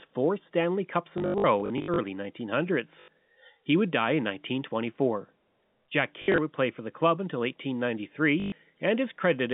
four Stanley Cups in a row in the early 1900s. He would die in 1924. Jack Keir would play for the club until 1893 and is credited